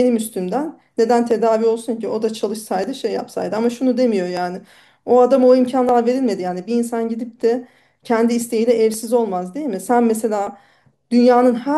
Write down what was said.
Benim üstümden neden tedavi olsun ki? O da çalışsaydı şey yapsaydı. Ama şunu demiyor yani. O adama o imkanlar verilmedi. Yani bir insan gidip de kendi isteğiyle evsiz olmaz değil mi? Sen mesela Dünyanın her